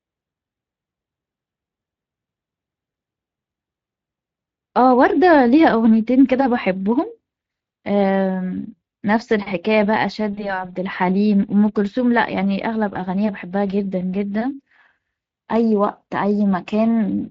اه وردة ليها أغنيتين كده بحبهم أم، نفس الحكاية بقى شادية وعبد الحليم أم كلثوم لا يعني أغلب أغانيها بحبها جدا جدا اي وقت اي مكان